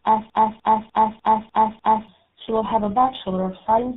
she will have a bachelor of science